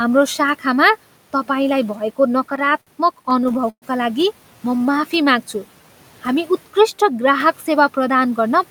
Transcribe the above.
हाम्रो शाखामा तपाईँलाई भएको नकारात्मक अनुभवका लागि म माफी माग्छु। हामी उत्कृष्ट ग्राहक सेवा प्रदान गर्न